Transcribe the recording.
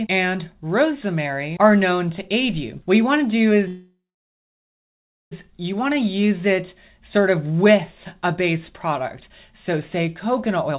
and rosemary are known to aid you. What you want to do is you want to use it sort of with a base product. So say coconut oil,